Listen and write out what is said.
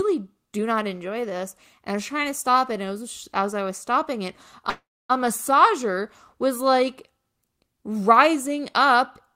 do not enjoy this. And I was trying to stop it. And it was as I was stopping it, a massager was like rising up,